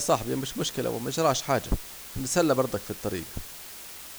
يا صاحبي مش مشكلة ومجراش حاجة هنتسلى برضك في الطريج